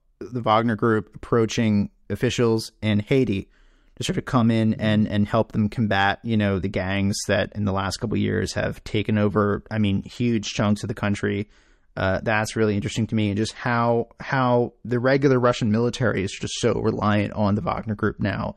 the Wagner Group approaching officials in Haiti to sort of come in and and help them combat you know the gangs that in the last couple years have taken over. I mean, huge chunks of the country. Uh, that's really interesting to me, and just how how the regular Russian military is just so reliant on the Wagner Group now